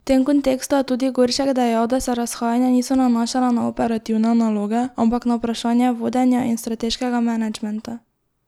V tem kontekstu je tudi Goršek dejal, da se razhajanja niso nanašala na operativne naloge, ampak na vprašanje vodenja in strateškega menedžmenta.